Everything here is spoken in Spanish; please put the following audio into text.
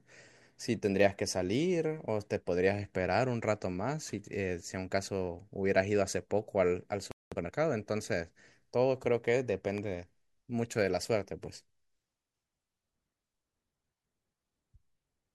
si tendrías que salir o te podrías esperar un rato más si, eh, si en un caso hubieras ido hace poco al, al supermercado. Entonces, todo creo que depende mucho de la suerte, pues.